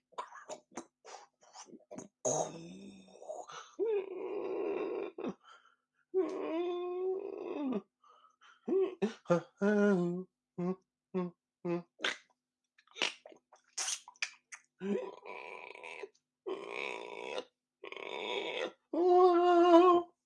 Oh,